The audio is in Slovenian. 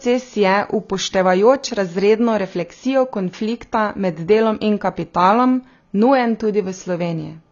proces je, upoštevajoč razredno refleksijo konflikta med delom in kapitalom, nujen tudi v Sloveniji.